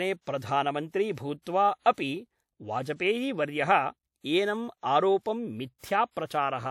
प्रधानमन्त्री भूत्वा अपि वाजपेयीवर्यः एनम् आरोपं मिथ्याप्रचारः